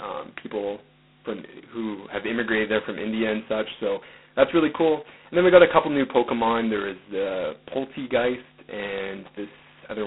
um, people from who have immigrated there from India and such. So that's really cool. And then we got a couple new Pokemon. There is the Polteageist and this other